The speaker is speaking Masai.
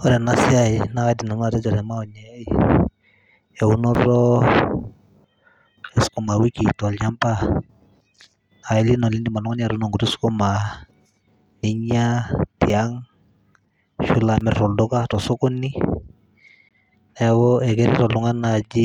Ore enasiai na kaidim nanu atejo te maoni ai, eunoto e sukuma wiki tolchamba, ailil idum oltung'ani atuuno nkuti sukuma neinya tiang',ashu ilo amir tolduka tosokoni. Neeku ekeret oltung'ani naaji